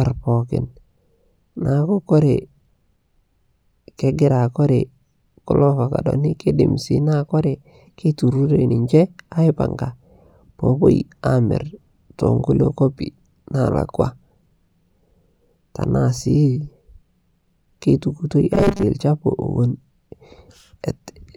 tanaa latan endakii, keitukii sii aitai lchapuu